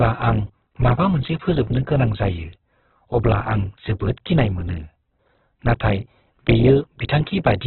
आं माबा मोनसे फोजोबनो गोनां जायो, अब्ला आं जोबोद गिनाय मोनो, नाथाय बेयो बिथांखि बादियै